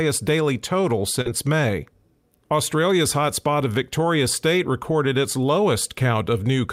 highest daily total since May. Australia's hotspot of Victoria State recorded its lowest count of new